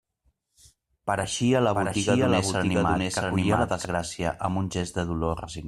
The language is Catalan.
Pareixia la botiga d'un ésser animat que acollia la desgràcia amb un gest de dolor